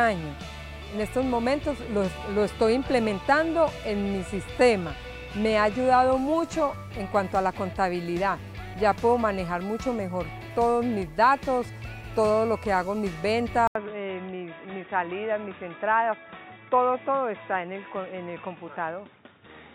año en estos momentos lo, estoy implementando en mi sistema. Me ha ayudado mucho en cuanto a la contabilidad. Ya puedo manejar mucho mejor todos mis datos, todo lo que hago, mis ventas, eh, mis, salidas, mis entradas, todo, todo está en el, en el computador.